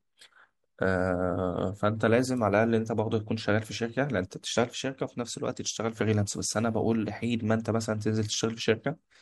آه فانت لازم على الاقل انت برضه تكون شغال في شركة لان انت بتشتغل في شركة وفي نفس الوقت تشتغل فريلانس بس انا بقول حين ما انت مثلا تنزل تشتغل في شركة